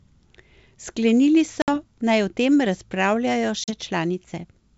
Sklenili so, naj o tem razpravljajo članice.